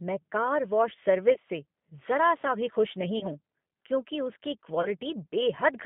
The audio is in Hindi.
मैं कार वॉश सर्विस से ज़रा सा भी खुश नहीं हूँ, क्योंकि उसकी क्वालिटी बेहद